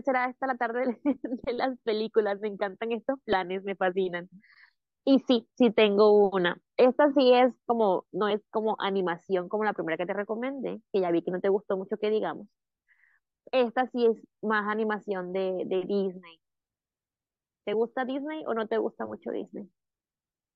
será esta la tarde de de las películas. Me encantan estos planes, me fascinan. Y sí, sí tengo una. Esta sí es como, no es como animación como la primera que te recomendé, que ya vi que no te gustó mucho que digamos. Esta sí es más animación de, de Disney. ¿Te gusta Disney o no te gusta mucho Disney?